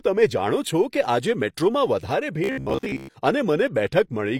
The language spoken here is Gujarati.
તમે જાણો છો કે આજે મેટ્રોમાં વધારે ભીડ નહોતી અને મને બેઠક મળી